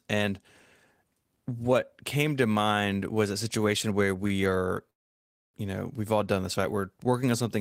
and what came to mind was a situation where we are, you know, we've all done this, right? We're working on something